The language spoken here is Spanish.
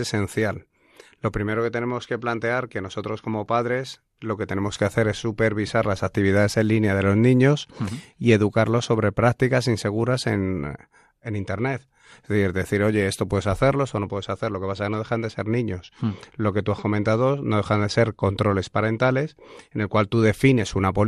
esencial lo primero que tenemos que plantear que nosotros como padres lo que tenemos que hacer es supervisar las actividades en línea de los niños y educarlos sobre prácticas inseguras en, Internet. Es decir, decir, oye, esto puedes hacerlo, o no puedes hacerlo, lo que pasa es que no dejan de ser niños. Mm. Lo que tú has comentado, no dejan de ser controles parentales, en el cual tú defines una